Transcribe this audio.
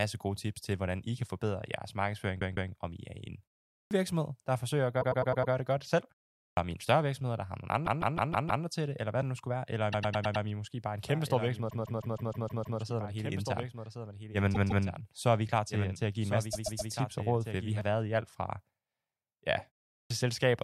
masse gode tips til, hvordan I kan forbedre jeres markedsføring, om I er en virksomhed, der forsøger at gøre det godt selv, om I er en større virksomhed, der har nogle andre til det, eller hvad det nu skulle være, eller om I er måske bare en kæmpe stor virksomhed, der sidder med det hele internt jamen så er vi klar til, til at give en masse tips og råd, for vi har været i alt fra ja, aktieselskaber